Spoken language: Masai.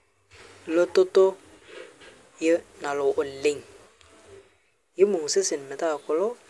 lototo, nalo oleng, ibung sesen metaa kolo